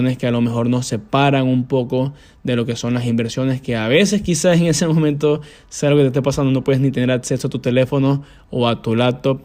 que a lo mejor nos separan un poco de lo que son las inversiones, que a veces quizás en ese momento sea lo que te esté pasando, no puedes ni tener acceso a tu teléfono o a tu laptop,